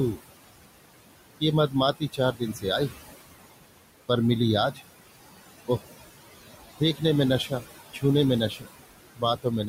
ये मदमाती चार दिन से आई है पर मिली आज है ओह देखने में नशा छूने में नशा बातों में